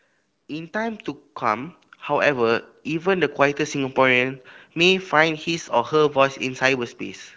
in time to come however even the quieter Singaporean may find his or her voice in cyberspace